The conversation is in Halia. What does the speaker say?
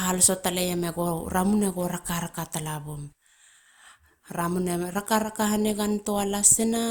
haloso taleiem u ramun ego rakaaraka lasina